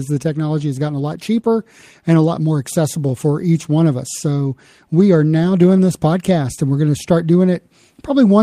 the technology has gotten a lot cheaper and a lot more accessible for each one of us. So we are now doing this podcast and we're going to start doing it probably once